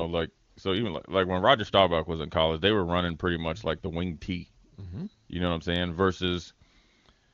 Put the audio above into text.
like so. Even like, like when Roger Staubach was in college, they were running pretty much like the wing T. Mm-hmm. You know what I'm saying? Versus,